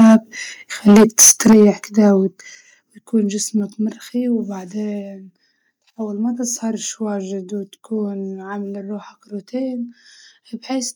يخليك تستريح كدة و ويكون جسمك مرخي، وبعدين تحاول ما تسهرش واجد وتكون عامل لروحك روتين بحيس